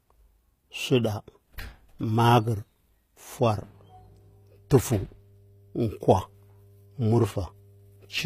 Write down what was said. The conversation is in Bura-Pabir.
suɗa mah khar, forr, tufu ƙwa, murfa,